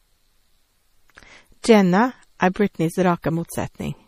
- Jenna er Britneys rake motsetning.